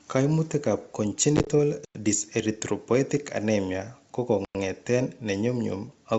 Kaimutikap congenital dyserthropolrtic anemia kokongeten ne nyumnyum